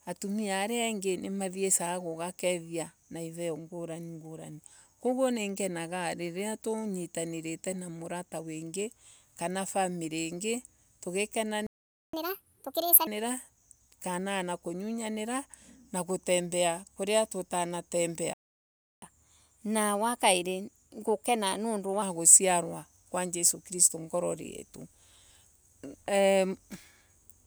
Atumia aria engi nimathiisaga kuga kethia na iveo ngurani ngurani. Koguo ningenadiriria riria tunyitanirite na murata wingi. kana famikri ingi ttugikenanire. tukirisanira kona ana kunyunyonira na kutembea kuria tutanatembea. Na ya kairi gukena nondu wa guciarwa kwa jesu kristo ngorori yetu.